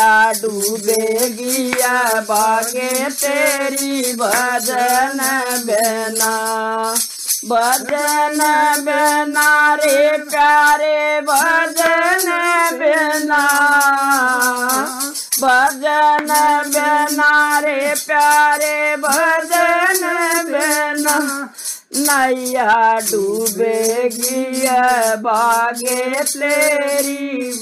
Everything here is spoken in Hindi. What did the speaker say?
डूबेगी बागे तेरी भजन बेना भजन बेना रे प्यारे भजन नैया डूबेगी बागे तेरी